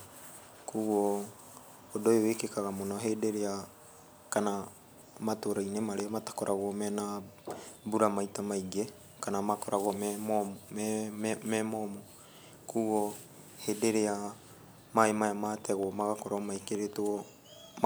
Kuoguo ũndũ ũyũ wĩkĩkaga mũno hĩndĩ ĩrĩa kana matũra-inĩ marĩa matakoragwo mena mbura maita maingĩ, kana makoragwo me momũ mee me momũ. Kuoguo hĩndĩ ĩrĩa maĩ maya mategwo magakorwo mekĩrĩtwo,